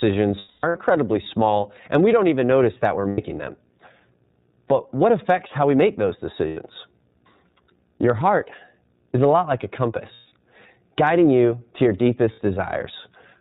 decisions are incredibly small, and we don't even notice that we're making them. But what affects how we make those decisions? Your heart is a lot like a compass, guiding you to your deepest desires,